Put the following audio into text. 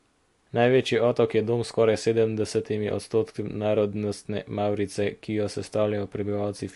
Največji otok je dom skoraj sedemdesetim odstotkom narodnostne mavrice, ki jo sestavljajo prebivalci